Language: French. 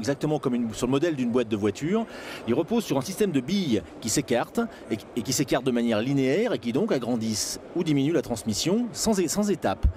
exactement comme sur le modèle d'une boîte de voiture, il repose sur un système de billes qui s'écartent et, qui s'écartent de manière linéaire et qui donc agrandissent ou diminuent la transmission sans, sans étape.